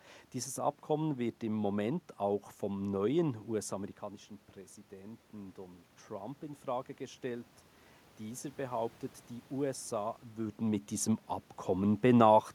Dieses Abkommen wird im Moment auch vom neuen US-amerikanischen Präsidenten Donald Trump in Frage gestellt. Dieser behauptet, die USA würden mit diesem Abkommen